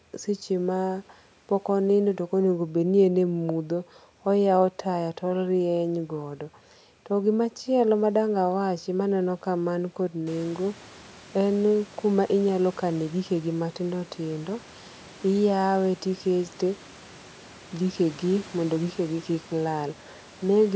ma pokonindo to okonego bed ni ene mutho oyawo taya to orieny godo, to gimachielo madanga'wachi maneno kae madangawachi man kod nengo' en kuma inyalo kane gikegi matindo tindo iyawe to ikete gikegi mondo gikegi kik lal mae